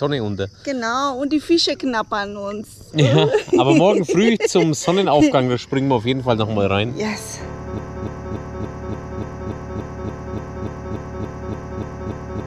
Sonne unter. Genau, und die Fische knappern uns. Ja, aber morgen früh zum Sonnenaufgang, da springen wir auf jeden Fall nochmal rein. Yes.